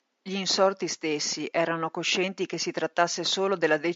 Gli insorti stessi erano coscienti che si trattasse solo della